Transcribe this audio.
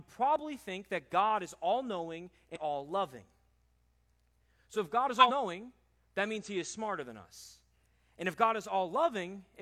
probably think that God is all knowing all loving. So, if God is knowing, that means he is smarter than us. And if God is all loving, it